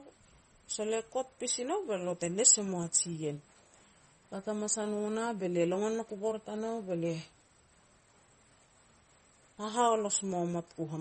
sol e kot pasi nou be lo te les e moa jiien." Kat hamas a no nah be lia longon nouk u bor tanou be lia hahaolos momot ku